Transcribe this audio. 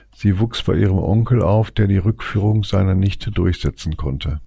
Sie wuchs bei ihrem Onkel auf, der die Rückführung seiner Nichte durchsetzen konnte.